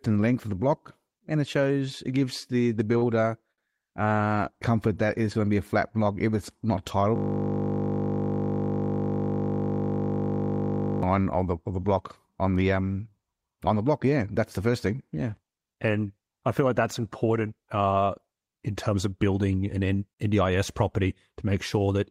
and length of the block, and it shows it gives the the builder uh, comfort that it's going to be a flat block if it's not titled design of the of the block on the um on the block. Yeah, that's the first thing. Yeah. And I feel like that's important uh, in terms of building an N- NDIS property to make sure that